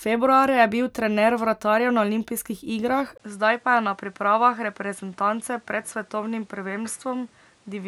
Februarja je bil trener vratarjev na olimpijskih igrah, zdaj pa je na pripravah reprezentance pred svetovnim prvenstvom